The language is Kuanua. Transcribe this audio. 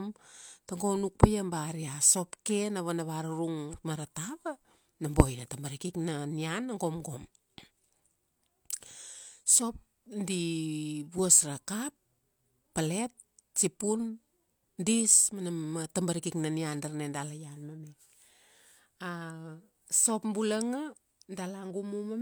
Tago u nuk paia ba ari asop ke na vana varurung ma ra tava, na boina tabarik na nian na gomgom. Sop di, vuas ra kap, pelet, sipun, dis. Mana tabarikik na nian darna da la ian mame. A, sop bulanga, da la gumu